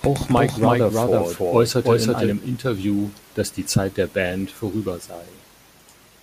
Auch Mike Rutherford äußerte in einem Interview, dass die Zeit der Band vorüber sei.